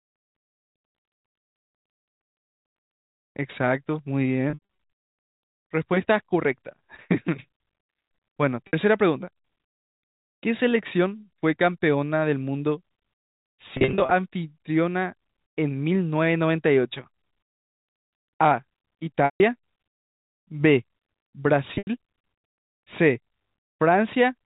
Exacto, muy bien. Respuesta correcta. Bueno, tercera pregunta. ¿Qué selección fue campeona del mundo siendo anfitriona en mil novecientos noventa y ocho A. Italia. B. Brasil. C. Francia.